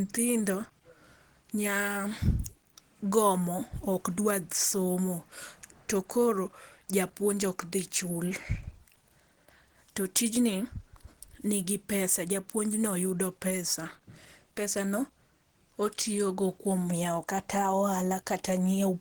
nyithindo nya gomo ok dwa somo to koro japuonj ok dhi chul . To tijni nigi pesa japuonj no yudo pesa pesa no otiyo go kuom yawo kata ohala kata ng'iewo